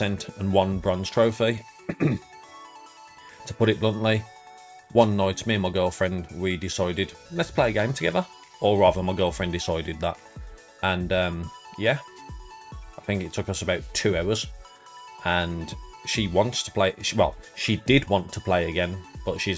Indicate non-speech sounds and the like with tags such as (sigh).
1% and one bronze trophy, (clears throat) to put it bluntly, one night me and my girlfriend, we decided, let's play a game together. Or rather, my girlfriend decided that. And um, yeah, I think it took us about two hours. And she wants to play, well, she did want to play again, but she's